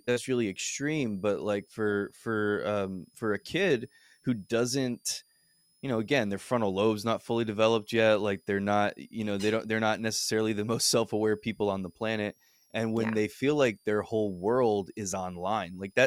that's really extreme. But like for for um for a kid who doesn't you know again their frontal lobes not fully developed yet like they're not you know they don't they're not necessarily the most self-aware people on the planet and when yeah. they feel like their whole world is online like that